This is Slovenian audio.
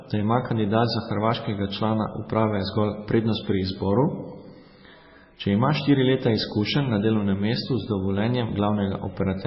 da ima kandidat za hrvaškega člana uprave zgolj prednost pri izboru, če ima štiri leta izkušenj na delovnem mestu z dovoljenjem glavnega operaterja.